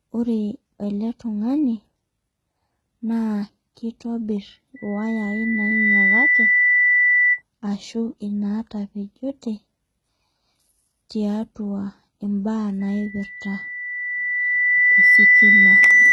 ore ele tungani, naa kitobir iwayai naingialate ashu inaataoejote. tiatua imbaa naipirta ositima